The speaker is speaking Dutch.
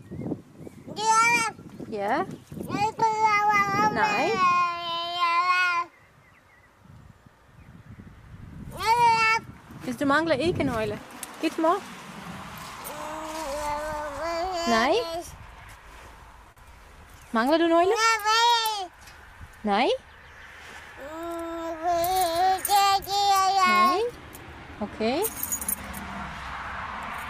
Yeah. Nee. Dus de mangelen ikin oilen. Kiet maar. Nee? Mangelen doen oilen? Nee? Nee? Oké. Okay.